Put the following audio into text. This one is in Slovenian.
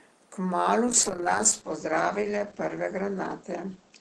Kmalu so nas pozdravile prve granate.